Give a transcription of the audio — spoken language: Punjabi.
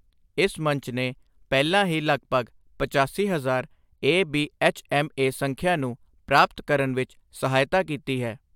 ਇਸ ਮੰਚ ਨੇ ਪਹਿਲਾਂ ਹੀ ਲਗਭਗ ਪਚਾਸੀ ਹਜ਼ਾਰ ਏਬੀਐੱਚਐੱਮਏ ਸੰਖਿਆ ਨੂੰ ਪ੍ਰਾਪਤ ਕਰਨ ਵਿੱਚ ਸਹਾਇਤਾ ਕੀਤੀ ਹੈ।